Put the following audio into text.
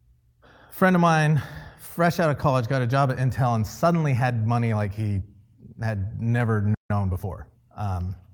friend of mine, fresh out of college, got a job at Intel and suddenly had money like he had never known before. Um,